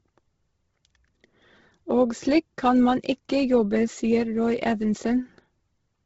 Og slik kan man ikke jobbe, sier Roy Evensen.